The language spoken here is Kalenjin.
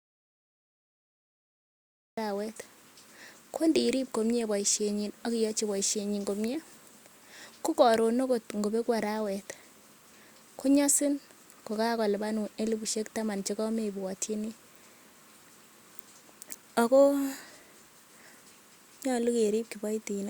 arawet, ko ndirib komye boisienyin ak iyochi komye boisienyin ko karon agot ngo begu arawet konyosin kogakolipanin elifusiek taman che kamebwotyini. Ago nyolu kerib